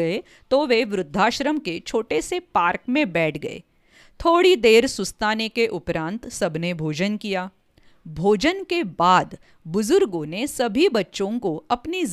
गए तो वे वृद्धाश्रम के छोटे से पार्क में बैठ गए थोड़ी देर सुस्ताने के उपरांत सबने भोजन किया भोजन के बाद बुजुर्गों ने सभी बच्चों को अपनी